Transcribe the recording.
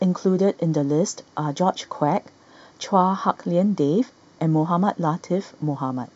included in the list are George Quek Chua Hak Lien Dave and Mohamed Latiff Mohamed